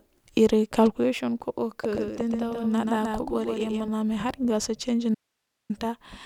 irril kelculation konok di burnaɗa kobo ayi mur agumai har yuga sai changana aranta